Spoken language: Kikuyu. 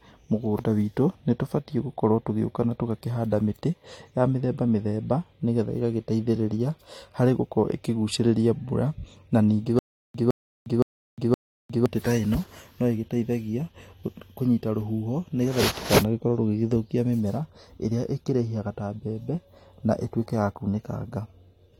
mũgũnda wĩtũ nĩ tũbatie gũkorwo tũgĩuka na tũgakĩhanda mĩtĩ ya mĩthemba mĩthemba, nĩgetha ĩgagĩteithĩrĩria harĩ gũkorwo ĩkĩgũcirĩria mbura, na ningĩ mĩtĩ ta ĩno no ĩgĩteithagia kũnyita rũhuho, nĩgetha rũtikanagĩkorwo rũgĩthũkia mĩmera ĩrĩa ĩkĩraihaga ta mbembe na ĩtũĩke ya kũnĩkanga.